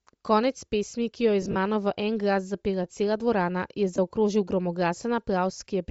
Konec pesmi, ki jo je z mano v en glas zapela cela dvorana, je zaokrožil gromoglasen aplavz, ki je